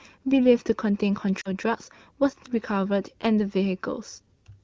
believed to contain controlled drugs was recovered in the vehicles